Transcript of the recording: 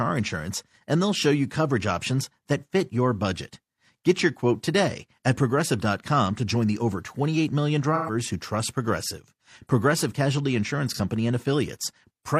car insurance, and they'll show you coverage options that fit your budget. Get your quote today at progressive.com to join the over 28 million drivers who trust Progressive. Progressive Casualty Insurance Company and Affiliates. Price